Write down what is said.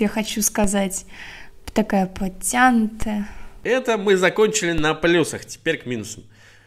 я хочу сказать. Такая подтянутая. Это мы закончили на плюсах, теперь к минусам.